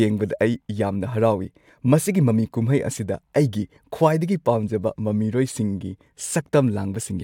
ꯌꯦꯡꯕꯗ ꯑꯩ ꯌꯥꯝꯅ ꯍꯔꯥꯎꯢ꯫ ꯃꯁꯤꯒꯤ ꯃꯃꯤ ꯀꯨꯝꯍꯩ ꯑꯁꯤꯗ ꯑꯩꯒꯤ ꯈ꯭ꯋꯥꯏꯗꯒꯤ ꯄꯥꯝꯖꯕ ꯃꯃꯤꯔꯣꯏꯁꯤꯡꯒꯤ ꯁꯛꯇꯝ ꯂꯥꯡꯕꯁꯤꯡ